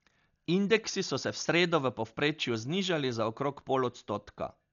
Indeksi so se v sredo v povprečju znižali za okrog pol odstotka.